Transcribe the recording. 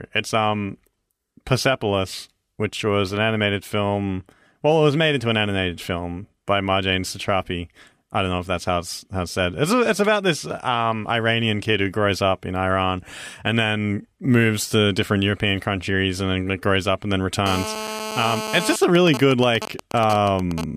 It's um, Persepolis, which was an animated film. Well, it was made into an animated film by Marjane Satrapi I don't know if that's how it's, how it's said. It's, it's about this um, Iranian kid who grows up in Iran and then moves to different European countries and then grows up and then returns. Um, it's just a really good, like, um,